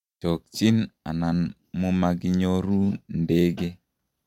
chokchin anan mumakinyoru ndege